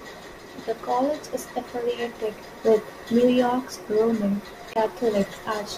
The college is affiliated with New York's Roman Catholic